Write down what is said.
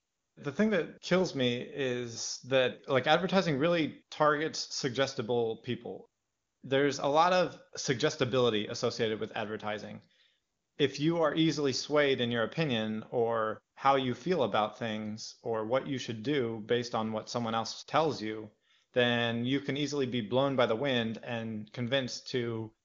The thing that kills me is that like advertising really targets suggestible people. There's a lot of suggestibility associated with advertising. If you are easily swayed in your opinion or how you feel about things or what you should do based on what someone else tells you, then you can easily be blown by the wind and convinced to